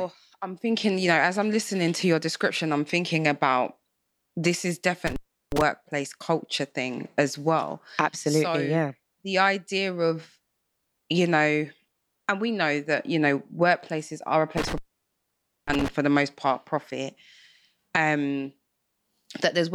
Oh, I'm thinking, you know, as I'm listening to your description, I'm thinking about this is definitely workplace culture thing as well. Absolutely. So yeah. The idea of, you know, and we know that, you know, workplaces are a place for the most part profit. Um, that there's